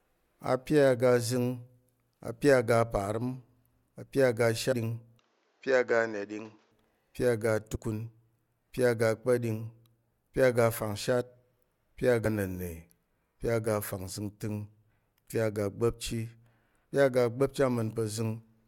Ape aga zəng ape aga parəm ape aga shatɗing pe aga neɗing pe aga tukun pe aga kpa̱ɗing pe aga fangshat pe aga na̱nne pe aga fangzəngtəng pe aga gba̱pchi pe aga gba̱pchi ama̱n pa̱ zəng